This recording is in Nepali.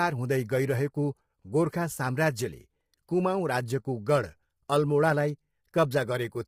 हुँदै गइरहेको गोर्खा साम्राज्यले कुमाऊँ राज्यको गढ अल्मोडालाई कब्जा गरेको